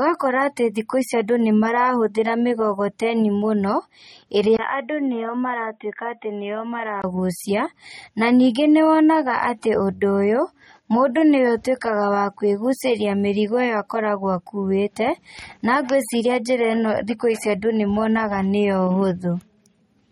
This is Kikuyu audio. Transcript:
ũgakora atĩ thikũ ici andũ nĩmarahũthĩra mĩgogoteni mũno, ĩrĩa andũ nĩyo maratuĩka atĩ nĩyo maragucia, na ningĩ nĩwonaga atĩ ũndũ ũyũ, mũndũ nĩ atuĩkaga wa kwĩgucĩria mĩrigo ĩyo akoragwo akuĩte, na ngwĩciria njĩra ĩno thikũ ici andũ nĩmonaga nĩyo hũthũ.